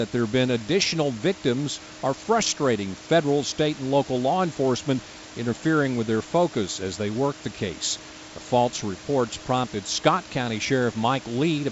that there have been additional victims are frustrating federal, state, and local law enforcement, interfering with their focus as they work the case. The false reports prompted Scott County Sheriff Mike Lee to